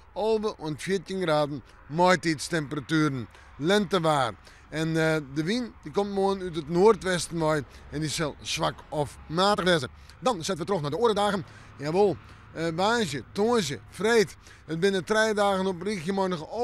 alweer en 14 graden temperaturen lentewaar. En eh, de wind die komt morgen uit het noordwesten mooi en die zal zwak of matig wezen. Dan zetten we terug naar de orendagen. Jawel, uh, baantje, tongetje, vreed. Het binnen drie dagen op riechje maar nog